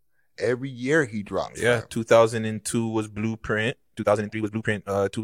Every year he drops. Yeah, 2002 was Blueprint. 2003 was Blueprint. Uh, two.